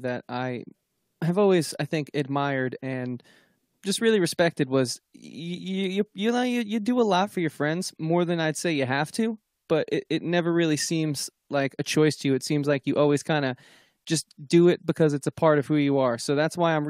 that I have always, I think, admired and just really respected was you, you, you know, you, you do a lot for your friends more than I'd say you have to, but it, it never really seems like a choice to you. It seems like you always kind of just do it because it's a part of who you are. So that's why I'm